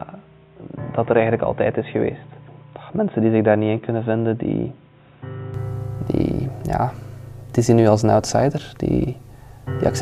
dat er eigenlijk altijd is geweest. Mensen die zich daar niet in kunnen vinden, die, die, ja, die zien u als een outsider. Die, die